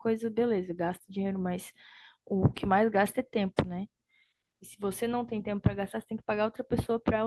coisa, beleza, gasta dinheiro, mas o que mais gasta é tempo, né? E se você não tem tempo pra gastar, você tem que pagar outra pessoa pra